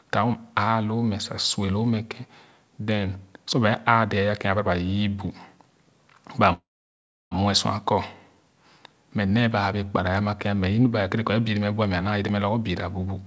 taawo m ãã loo mɛ sa suay loo mɛ ken then sor bẽẽ àà dɛɛ aya ken a bara ba yü bu ba muɛ sua kɔ mɛ nee ba wɛɛ kpara ama ken mɛ inu ba wɛɛ kere kɔ o biin me̱ bu mɛ a na yere ma lorgor biira bu loo